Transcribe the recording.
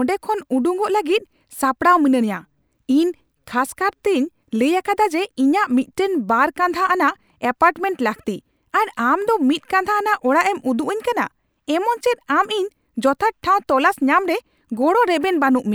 ᱱᱚᱸᱰᱮ ᱠᱷᱚᱱ ᱩᱰᱩᱠᱚᱜ ᱞᱟᱹᱜᱤᱫ ᱥᱟᱯᱲᱟᱣ ᱢᱤᱱᱟᱹᱧᱟ ᱾ᱤᱧ ᱠᱷᱟᱥᱠᱟᱨ ᱛᱤᱧ ᱞᱟᱹᱭ ᱟᱠᱟᱫᱟ ᱡᱮ ᱤᱧᱟᱹᱜ ᱢᱤᱫᱴᱟᱝ ᱵᱟᱨ ᱠᱟᱸᱫᱷᱟ ᱟᱱᱟᱜ ᱮᱹᱯᱟᱴᱨᱢᱮᱱᱴ ᱞᱟᱹᱠᱛᱤ ᱾ᱟᱨ ᱟᱢᱫᱚ ᱢᱤᱫ ᱠᱟᱸᱫᱷᱟ ᱟᱱᱟᱜ ᱚᱲᱟᱜ ᱮᱢ ᱩᱫᱩᱜᱼᱟᱹᱧ ᱠᱟᱱᱟ ᱾ᱮᱢᱚᱱ ᱪᱮᱫ ᱟᱢ ᱤᱧ ᱡᱚᱛᱷᱟᱛ ᱴᱷᱟᱶ ᱛᱚᱞᱟᱥ ᱧᱟᱢ ᱨᱮ ᱜᱚᱲᱚ ᱨᱮᱵᱮᱱ ᱵᱟᱹᱱᱩᱜ